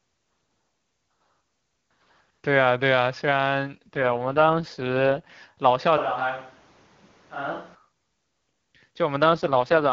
对啊，对啊，虽然对啊，我们当时老校长还，嗯，就我们当时老校长